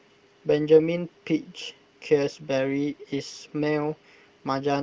Benjamin Peach Keasberry Ismail Marjan